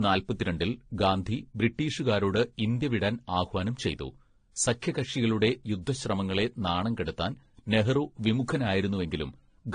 നാല്‍പത്തിരണ്ടില്‍ ഗാന്ധി ബ്രിട്ടീഷുകാരോട് ഇന്ത്യ വിടാൻ ആഹ്വാനം ചെയ്തു, സഖ്യകക്ഷികളുടെ യുദ്ധശ്രമങ്ങളെ നാണം കെടുത്താൻ നെഹ്‌റു വിമുഖനായിരുന്നെങ്കിലും